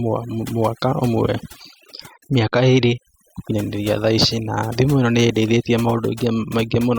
mwaka ũmwe, mĩaka ĩrĩ gũkinyanĩria thaa ici, thimũ ĩno nĩ ĩndeithĩtie maũndũ maingĩ mũno